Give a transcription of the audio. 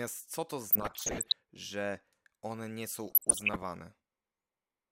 co to znaczy, że one nie są uznawane.